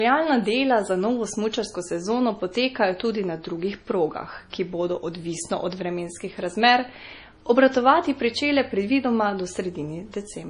Pripravljalna dela za novo smučarsko sezono potekajo tudi na drugih progah, ki bodo, odvisno od vremenskih razmer, obratovati pričele predvidoma do sredine decembra.